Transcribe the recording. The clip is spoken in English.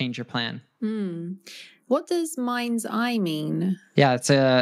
change your plan. Mm. What does mind's eye mean? Yeah, it's a